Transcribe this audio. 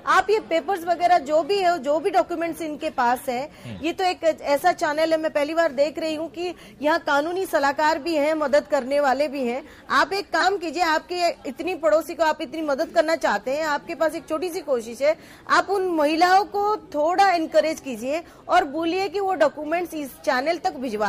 आप ये पेपर्स वगैरह जो भी है जो भी डॉक्यूमेंट्स इनके पास है हम्म। ये तो एक ऐसा चैनल है मैं पहली बार देख रही हूँ कि यहाँ कानूनी सलाहकार भी हैं मदद करने वाले भी हैं आप एक काम कीजिए आपके इतनी पड़ोसी को आप इतनी मदद करना चाहते हैं आपके पास एक छोटी सी कोशिश है आप उन महिलाओं को थोड़ा इनकरेज कीजिए और बोलिए कि वो डॉक्यूमेंट्स इस चैनल तक भिजवा